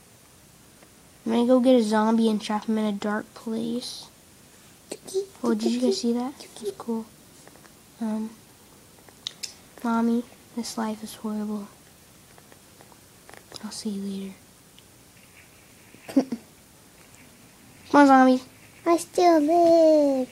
I'm gonna go get a zombie and trap him in a dark place. Oh, did you guys see that? That's cool. Um, mommy, this life is horrible. I'll see you later. Come on, zombie. I still lived.